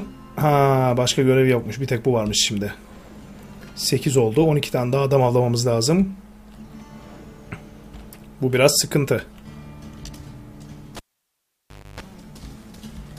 Ha başka görev yapmış. Bir tek bu varmış şimdi. 8 oldu. 12 tane daha adam avlamamız lazım. Bu biraz sıkıntı.